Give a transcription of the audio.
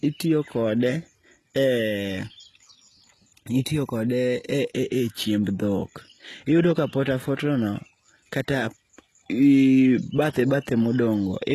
itiyo kode e, itiyo kode e chiemb dhok. Iyudo ka pot afuoto no kata bathe bathe modong' go,